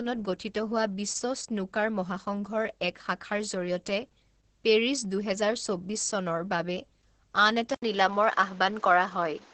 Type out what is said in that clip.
চনত গঠিত হোৱা বিশ্ব স্নুকাৰ মহাসংঘৰ এক শাখাৰ জৰিয়তে পেৰিছ দুহেজাৰ চৌব্বিছ চনৰ বাবে আন এটা নিলামৰ আহ্বান কৰা হয়।